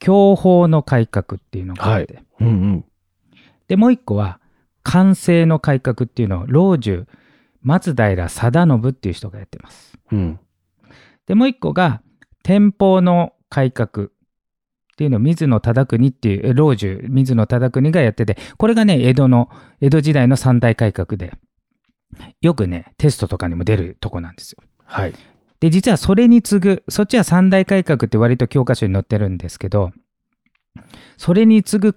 享保の改革っていうのがあって、はいうんうん、でもう一個は寛政の改革っていうのを老中松平定信っていう人がやってます。うん、でもう一個が天保の改革っていうのを水野忠国っていう老中水野忠国がやっててこれがね江戸の江戸時代の三大改革でよくねテストとかにも出るとこなんですよ。はい、で、実はそれに次ぐ、そっちは三大改革って割と教科書に載ってるんですけど、それに次ぐ